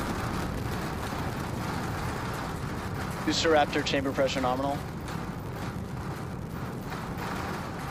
Booster Raptor chamber pressure nominal.